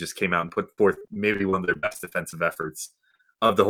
just came out and put forth maybe one of their best defensive efforts of the whole